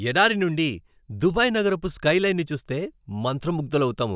ఎడారి నుండి దుబాయ్ నగరపు స్కైలైన్ని చూస్తే మంత్రముగ్దులవుతాము.